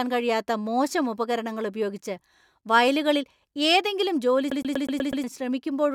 കഴിയാത്ത മോശം ഉപകരണങ്ങൾ ഉപയോഗിച്ച് വയലുകളിൽ ഏതെങ്കിലും ജോലി ശ്രമിക്കുമ്പോഴുണ്ടാകുന്ന